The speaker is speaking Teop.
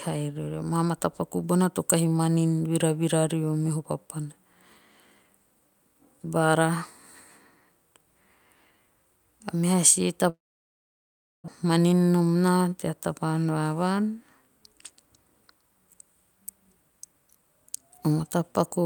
haihai riori. Ama matapaku bona to kahi manin viravira rio meho papana. Bara a meha si taba manin nom naa. tea tavaan va vaan. o matapaku